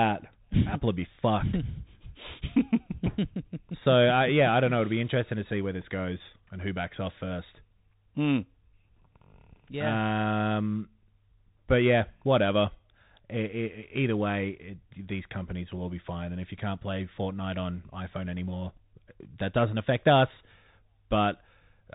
that, Apple would be fucked. so uh, yeah, I don't know. it would be interesting to see where this goes and who backs off first. Mm. Yeah. Um, but yeah, whatever. It, it, either way, it, these companies will all be fine. And if you can't play Fortnite on iPhone anymore, that doesn't affect us. But